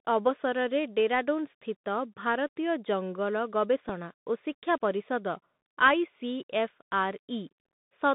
ଅବସରରେ ଡେରାଡୁନ୍‌ସ୍ଥିତ ଭାରତୀୟ ଜଙ୍ଗଲ ଗବେଷଣା ଓ ଶିକ୍ଷା ପରିଷଦ ଆଇ.ସି.ଏଫ୍‌.ଆର୍‌.ଇ.